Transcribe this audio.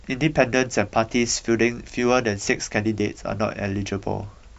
independents has parties fielding fewer than six candidates are not eligible